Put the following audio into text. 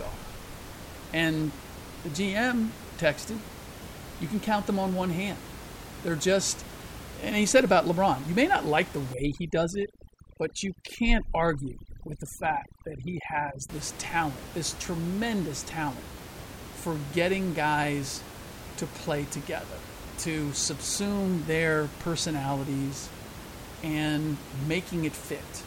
are. And the GM texted, you can count them on one hand. They're just, and he said about LeBron, you may not like the way he does it, but you can't argue with the fact that he has this talent, this tremendous talent for getting guys to play together, to subsume their personalities and making it fit.